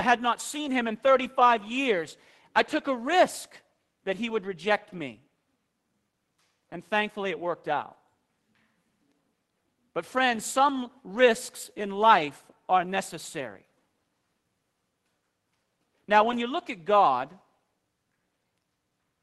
had not seen him in 35 years. I took a risk that he would reject me. And thankfully, it worked out. But, friends, some risks in life are necessary. Now, when you look at God,